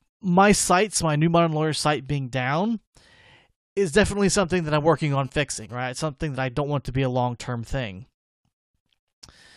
my sites, my new modern lawyer site being down is definitely something that I'm working on fixing, right? It's something that I don't want to be a long term thing.